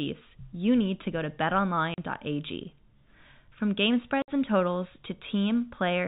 Chiefs, you need to go to betonline.ag. From game spreads and totals to team, player,